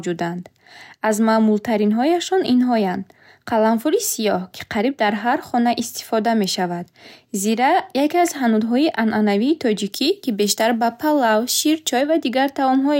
мавҷуданд. Аз маъмултаринҳояшон инҳоянд. Қаламфури сиёҳ, ки қариб дар ҳар хона истифода мешавад. Зира яке аз ҳанутҳои анъанавии тоҷикӣ, ки бештар ба палав, ширчой ва дигар таомҳо